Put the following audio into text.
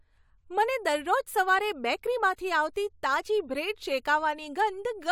મને દરરોજ સવારે બેકરીમાંથી આવતી તાજી બ્રેડ શેકાવાની ગંધ